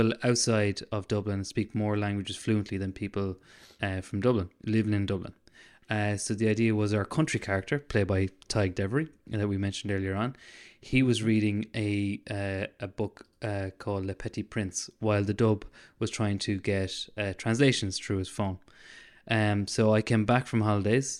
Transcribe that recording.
outside of Dublin speak more languages fluently than people uh, from Dublin living in Dublin. Uh, so the idea was our country character, played by Tig Devery, that we mentioned earlier on. He was reading a uh, a book uh, called Le Petit Prince, while the dub was trying to get uh, translations through his phone. Um, so I came back from holidays